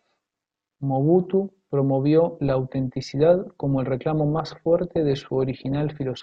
Mobutu promovió la "autenticidad" como el reclamo más fuerte de su original